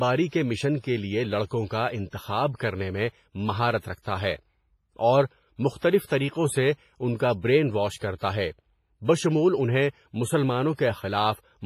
بمباری کے مشن کے لیے لڑکوں کا انتخاب کرنے میں مہارت رکھتا ہے اور مختلف طریقوں سے ان کا برین واش کرتا ہے، بشمول انہیں مسلمانوں کے خلاف